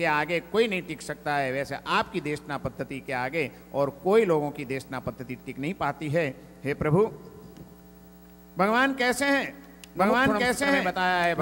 के आगे कोई नहीं टिक सकता है वैसे आपकी देशना पद्धति के आगे और कोई लोगों की देशना पद्धति टिक नहीं पाती है हे प्रभु भगवान कैसे हैं नमुत्थुणम सूत्र में बताया है